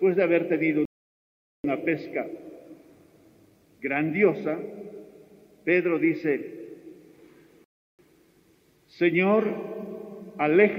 de haber tenido una pesca grandiosa, Pedro dice, Señor, aléjate